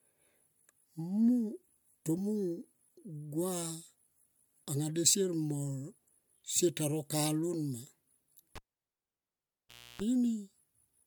Mu tomung gua anga de sier mo sier ta no kalon. anini